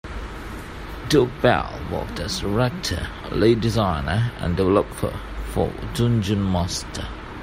Doug Bell worked as director, lead designer and developer for Dungeon Master.